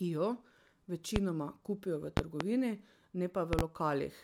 Ki jo, večinoma, kupijo v trgovini, ne pa v lokalih.